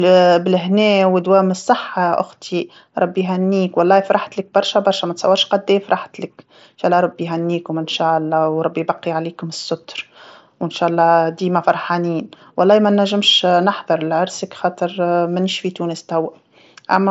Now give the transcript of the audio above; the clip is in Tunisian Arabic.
بال- بالهنا ودوام الصحه أختي، ربي يهنيك والله فرحت لك برشا برشا ما تصورش قداه فرحتلك، إن شاء الله ربي يهنيكم إن شاء الله وربي يبقي عليكم الستر، وإن شاء الله ديما فرحانين والله ما نجمش نحضر لعرسك خاطر مانيش في تونس توا، أما